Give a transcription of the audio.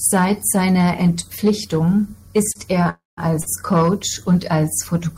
Seit seiner Entpflichtung ist er als Coach und als